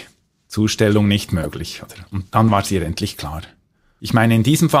Zustellung nicht möglich. Oder? Und dann war es ihr endlich klar. Ich meine, in diesem